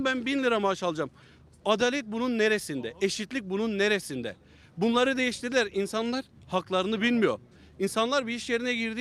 ben 1000 lira maaş alacağım. Adalet bunun neresinde? Eşitlik bunun neresinde? Bunları değiştirdiler. insanlar haklarını bilmiyor. İnsanlar bir iş yerine girdiği